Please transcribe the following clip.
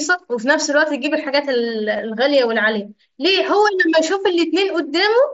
وفي نفس الوقت تجيبي الحاجات ال- الغاليه والعاليه ليه هو لما يشوف الاتنين قدامه